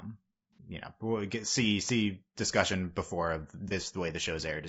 Um, you know, we'll get, see, see discussion before this, the way the show's aired is